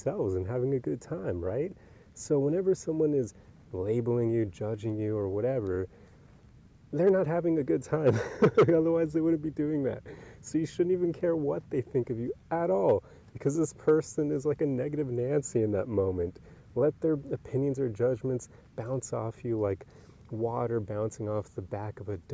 themselves and having a good time, right? So whenever someone is labeling you, judging you, or whatever, they're not having a good time. Otherwise, they wouldn't be doing that. So you shouldn't even care what they think of you at all because this person is like a negative Nancy in that moment. Let their opinions or judgments bounce off you like water bouncing off the back of a